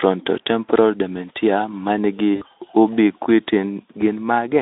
Frontotemporal dementia, ma nigi ubiquitin, gin mage?